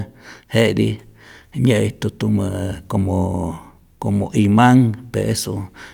je'tij nyä'ijtu tumä como como imanh pero eso